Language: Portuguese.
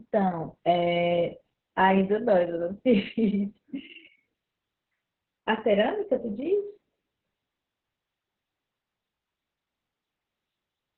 Então, é... ainda não, ainda não fiz. A cerâmica, tu diz?